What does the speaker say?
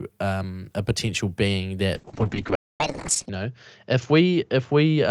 um, a potential being that would be greater than us. You know, if we if we